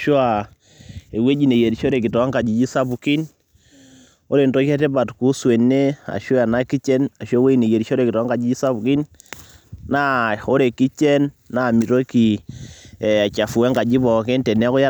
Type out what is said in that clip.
ashu a ewoji nayerishoreki too nkajijik sapukin, ore entoki e tipat kuhusu ene ashu ena kitchen ashu ewoji nayerishoreki too nkajijik sapukin, naa ore kitchen naa mitoki ee ai chafua enkaji pookin teneeku iyata